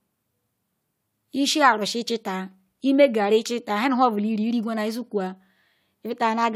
sul arusi ichital isul garri ichital